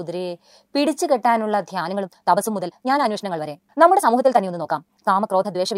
കുതിരയെ പിടിച്ചു കെട്ടാനുള്ള ധ്യാനങ്ങളും തപസ്സും മുതൽ ജ്ഞാനാന്വേഷണങ്ങൾ വരെ നമ്മുടെ സമൂഹത്തിൽ തന്നെ ഒന്ന് നോക്കാം കാമക്രോധ ദ്വേഷ